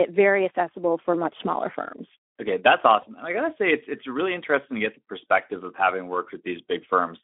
it very accessible for much smaller firms. Okay, that's awesome. And I gotta say, it's it's really interesting to get the perspective of having worked with these big firms.